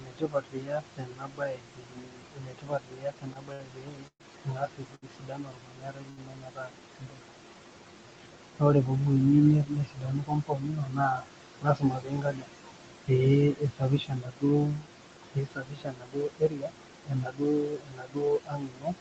enatipat pias ena pee eng'as aitididan ormanyara lino metaa kisidai naa ore pooki wueji niyieu nesidanu compound ino naa lasima pee ee safisha enaduo ang Ino pee